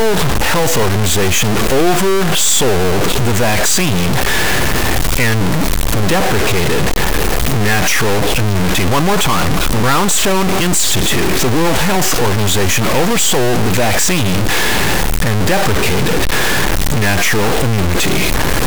World Health Organization Oversold the Vaccine. And deprecated natural immunity. One more time Brownstone Institute, the World Health Organization, oversold the vaccine and deprecated natural immunity.